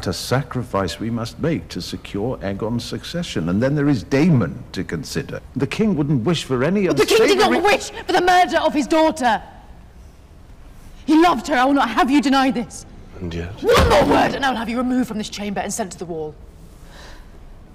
a sacrifice we must make to secure Aegon's succession. And then there is Daemon to consider. The king wouldn't wish for any of the king did not wish for the murder of his daughter. He loved her. I will not have you deny this. And yet. One more word, and I'll have you removed from this chamber and sent to the wall.